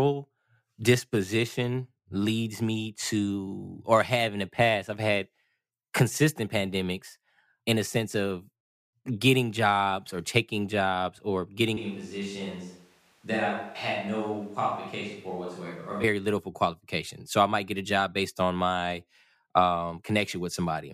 disposition leads me to, or have in the past, I've had consistent pandemics in a sense of getting jobs or taking jobs or getting in positions that I had no qualification for whatsoever, or very little for qualification. So I might get a job based on my um, connection with somebody.